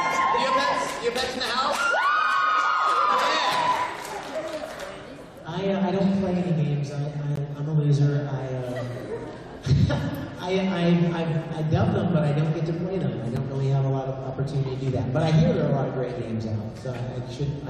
Neopets, Neopets in the house. I, uh, I don't play any games. I, I, am a loser. I, uh, I, I, I, I dub them, but I don't get to play them. I don't really have a lot of opportunity to do that. But I hear there are a lot of great games out, so I should,